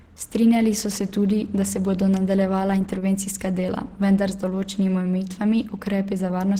Strinjali so se tudi, da se bodo nadaljevala intervencijska dela, vendar z določenimi omejitvenimi ukrepi za varnost